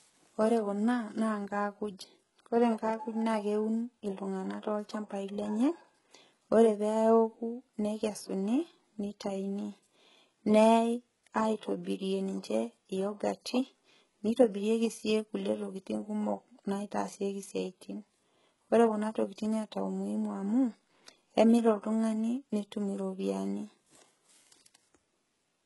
Ore kuna, naa nkaakuj. Ore nkaakuj, na keuni iltung'anak tolchambai lenye, ore peoku nekesuni, nitayuni. Neai aitobirie ninche iyogati, nitobirieki si kulie tokiting kumok naitaasieki isiaitin. Ore kuna tokiting neeta umuhimu amu, kemir oltung'ani netum iropiyiani.